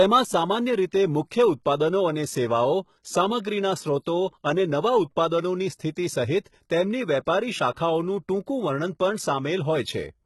તેમાં સામાન્ય રીતે મુખ્ય ઉત્પાદનો અને સેવાઓ, સામગ્રીના સ્રોતો, અને નવા ઉત્પાદનોની સ્થિતિ સહિત તેમની વેપારી શાખાઓનું ટૂંકું વર્ણન પણ સામેલ હોય છે.